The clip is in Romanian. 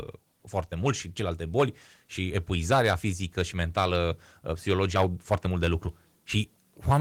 foarte mult și celelalte boli și epuizarea fizică și mentală, uh, psihologii au foarte mult de lucru. Și